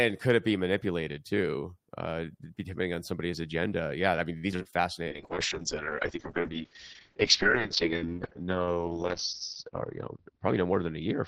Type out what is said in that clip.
could it be manipulated too uh, depending on somebody's agenda yeah i mean these are fascinating questions that are i think we're going to be experiencing in no less or uh, you know probably no more than a year